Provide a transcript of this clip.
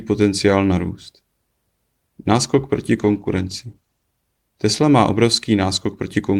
potenciál na růst. Náskok proti konkurenci Tesla má obrovský náskok proti